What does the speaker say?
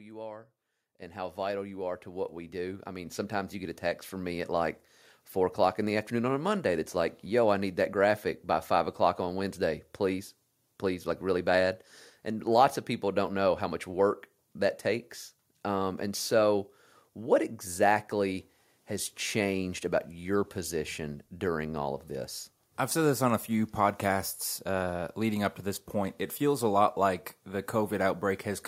you are and how vital you are to what we do. I mean, sometimes you get a text from me at like four o'clock in the afternoon on a Monday that's like, yo, I need that graphic by five o'clock on Wednesday, please, please, like really bad. And lots of people don't know how much work that takes. Um, and so, what exactly has changed about your position during all of this? I've said this on a few podcasts uh, leading up to this point. It feels a lot like the COVID outbreak has